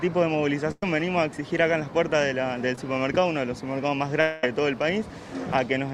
tipo de movilización. Venimos a exigir acá en las puertas del supermercado, uno de los supermercados más grandes de todo el país, a que nos